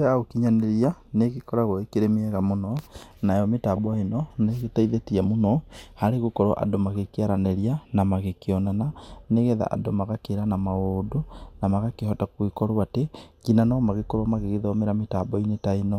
ya ũkĩnyanĩria nĩ ĩgĩkoragwo ĩkĩrĩ mĩega mũno. Nayo mĩtambo ĩno nĩ ĩgĩteithĩtie mũno harĩ gũkorwo andũ magĩkĩaranĩria na magĩkĩonana nĩgetha andũ magakĩrana maũndũ, na magakĩhota gũgĩkorwo atĩ ngina no magĩkorwo magĩthomera mĩtambo-inĩ ta ĩno.